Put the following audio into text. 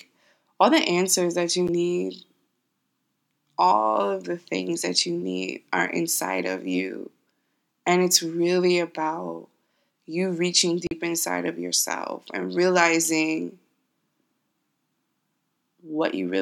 all the answers that you need, all of the things that you need are inside of you. And it's really about you reaching deep inside of yourself and realizing what you